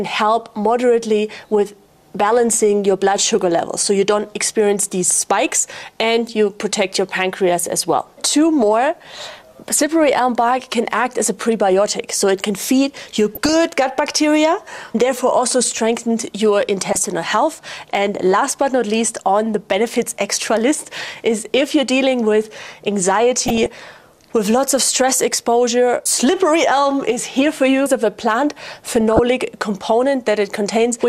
help moderately with balancing your blood sugar levels so you don't experience these spikes and you protect your pancreas as well. Two more slippery bark can act as a prebiotic, so it can feed your good gut bacteria, therefore also strengthen your intestinal health. And last but not least, on the benefits extra list is if you're dealing with anxiety, with lots of stress exposure. Slippery elm is here for you. It's a plant phenolic component that it contains, which